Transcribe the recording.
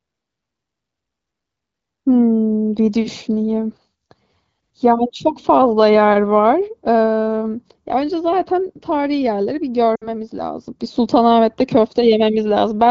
Hmm, bir düşüneyim. Yani çok fazla yer var. Ee, ya önce zaten tarihi yerleri bir görmemiz lazım. Bir Sultanahmet'te köfte yememiz lazım. Ben